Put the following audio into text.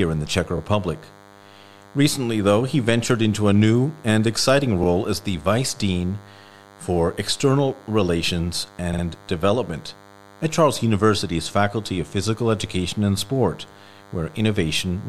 in the Czech Republic. Recently, though, he ventured into a new and exciting role as the Vice Dean for External Relations and Development at Charles University's Faculty of Physical Education and Sport, where innovation